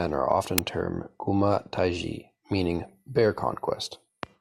are often termed "kuma taiji", meaning "bear conquest".